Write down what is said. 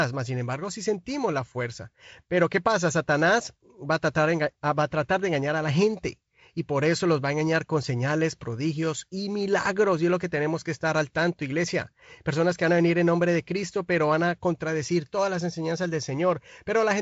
Más sin embargo si sentimos la fuerza. Pero ¿qué pasa? Satanás va a tratar, va a tratar de engañar a la gente y por eso los va a engañar con señales, prodigios y milagros. Y es lo que tenemos que estar al tanto, iglesia. Personas que van a venir en nombre de Cristo, pero van a contradecir todas las enseñanzas del Señor. Pero la